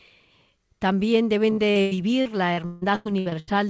También deben de vivir la hermandad universal